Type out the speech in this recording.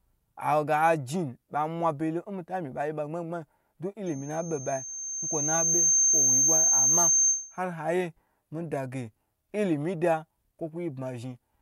ba mwa begye n mita mi ma yi ba gbmay gbmagin du ilimi nu na bye n bayi n kwo na be kwo wuyi bwa ama ha yi ye miyi ge ilimi da kwo ku yi bmazhi